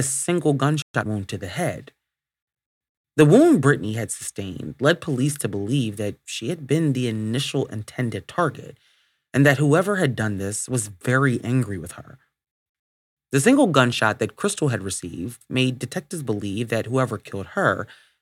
single gunshot wound to the head. The wound Britney had sustained led police to believe that she had been the initial intended target and that whoever had done this was very angry with her. The single gunshot that Crystal had received made detectives believe that whoever killed her